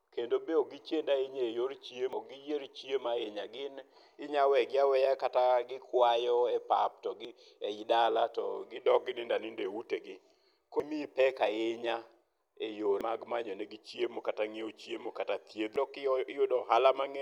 Kendo be ok gi chend ahinya e yor chiemo, ok giyier chiemo ahinya. Gin inyalo weyo gi aweya kata gikwayo e pap to eyi dala to gidok ginindo aninda e ute gi. Koro gimiyi pek ahinya e yore mag manyo negi chiemo kata ngiewo chiemo kata thiedhogi. iyudo ohala mang'eny.